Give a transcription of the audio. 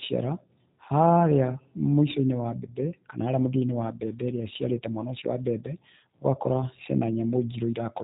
gũciara, harĩa mũico-inĩ wa mbembe kana harĩa mũthia-inĩ wa mbembe ĩrĩa ĩciarĩte mwena ũcio wa mbembe ũgakora he na nyamũ njirũ irakũrĩrĩra.